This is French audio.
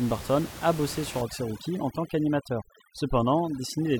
Burton a bossé sur Roxy Rookie en tant qu'animateur. Cependant, dessiner des